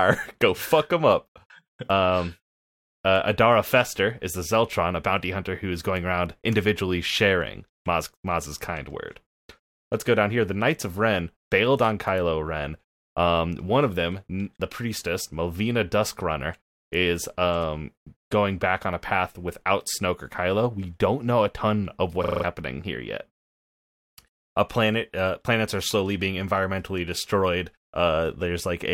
go fuck them up um uh, adara fester is the zeltron a bounty hunter who is going around individually sharing Maz, maz's kind word let's go down here the knights of ren bailed on kylo ren um, one of them, the priestess, Malvina Duskrunner, is um, going back on a path without Snoke or Kylo. We don't know a ton of what's happening here yet. A planet, uh, planets are slowly being environmentally destroyed. Uh, there's like